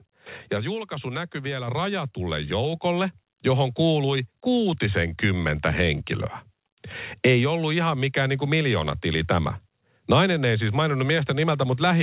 Ja julkaisu näkyi vielä rajatulle joukolle, johon kuului kuutisenkymmentä henkilöä. Ei ollut ihan mikään niin kuin miljoonatili tämä. Nainen ei siis maininnut miestä nimeltä, mutta